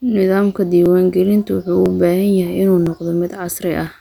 Nidaamka diiwaangelinta wuxuu u baahan yahay inuu noqdo mid casri ah.